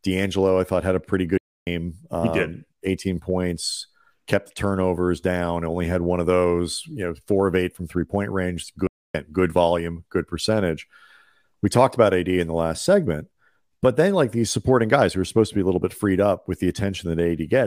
D'Angelo, I thought had a pretty good game. Um, he did 18 points, kept the turnovers down. Only had one of those. You know, four of eight from three point range. Good again, good volume, good percentage. We talked about AD in the last segment. But then, like these supporting guys who are supposed to be a little bit freed up with the attention that AD gets,